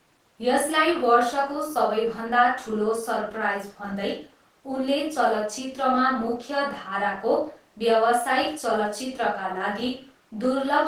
यसलाई वर्षको सबैभन्दा ठुलो सरप्राइज भन्दै उनले चलचित्रमा मुख्यधाराको व्यावसायिक चलचित्रका लागि दुर्लभ